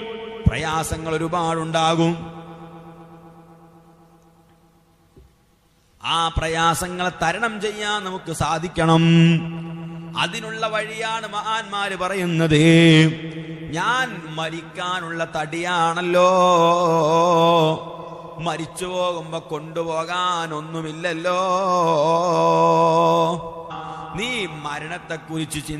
പ്രയാസങ്ങൾ ഒരുപാടുണ്ടാകും ആ പ്രയാസങ്ങളെ തരണം ചെയ്യാൻ നമുക്ക് സാധിക്കണം അതിനുള്ള വഴിയാണ് മഹാന്മാര് പറയുന്നത് ഞാൻ മരിക്കാനുള്ള തടിയാണല്ലോ മരിച്ചു പോകുമ്പോ കൊണ്ടുപോകാൻ ഒന്നുമില്ലല്ലോ നീ മരണത്തെക്കുറിച്ച്